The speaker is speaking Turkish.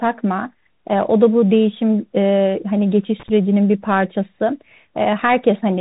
takma. E, o da bu değişim e, hani geçiş sürecinin bir parçası. E, herkes hani